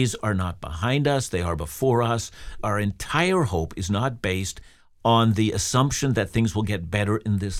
are not behind us, they are before us. Our entire hope is not based on the assumption that things will get better in this